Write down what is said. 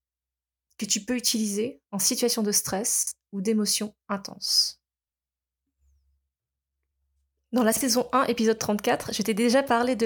que tu peux utiliser en situation de stress ou d'émotion intense. Dans la saison 1, épisode 34, je t'ai déjà parlé de